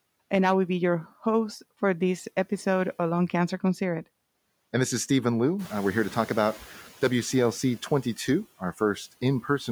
and I will be your host for this episode of Lung Cancer Considered. And this is Stephen Liu. Uh, we're here to talk about WCLC 22, our first in person